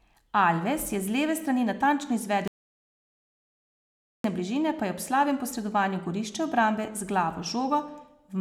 Alves je z leve strani natančno izvedel bližine pa je ob slabem posredovanju gorišče obrambe z glavo žogo v